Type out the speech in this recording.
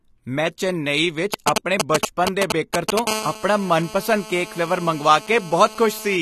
ਮੈਂ ਚੇਨਈ ਵਿੱਚ ਆਪਣੇ ਬਚਪਨ ਦੇ ਬੇਕਰ ਤੋਂ ਆਪਣਾ ਮਨਪਸੰਦ ਕੇਕ ਫਲੇਵਰ ਮੰਗਵਾ ਕੇ ਬਹੁਤ ਖੁਸ਼ ਸੀ।